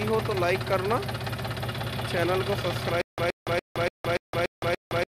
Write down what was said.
हो तो लाइक करना चैनल को सब्सक्राइब